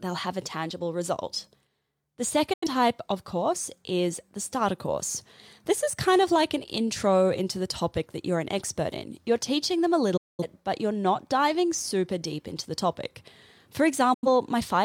they'll have a tangible result. The second type of course is the starter course. This is kind of like an intro into the topic that you're an expert in. You're teaching them a little bit, but you're not diving super deep into the topic. For example, my five